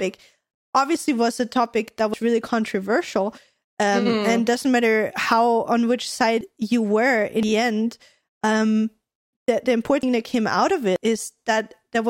obviously was a topic that was really controversial. Um, mm And doesn't matter how on which side you were in the end, um, the, the important thing that came out of it is that there